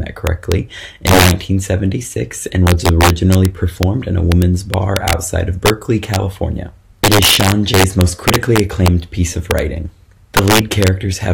that correctly, in 1976 and was originally performed in a woman's bar outside of Berkeley, California. It is Shange's most critically acclaimed piece of writing. The lead characters have